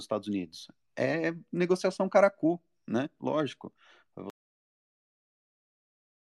Estados Unidos? É negociação caracu, né? Lógico. Você